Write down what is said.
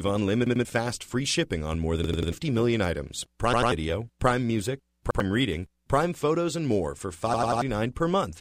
unlimited, fast, free shipping on more than 50 million items Prime Video, Prime Music, Prime Reading, Prime Photos, and more for $5.99 per month,